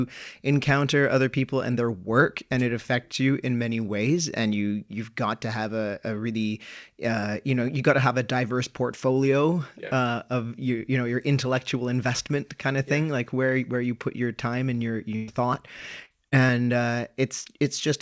encounter other people and their work and it affects you in many ways and you you've got to have a, a really uh, you know you got to have a diverse portfolio yeah. uh, of your you know your intellectual investment kind of thing yeah. like where where you put your time and your your thought and uh, it's it's just